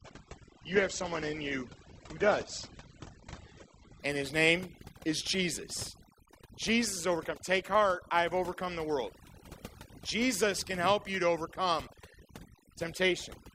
you have someone in you who does. And his name is Jesus. Jesus has overcome. Take heart, I have overcome the world. Jesus can help you to overcome temptation.